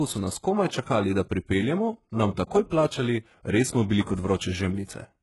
so nas komaj čakali, da pripeljemo, nam takoj plačali, res smo bili kot vroče žemljice!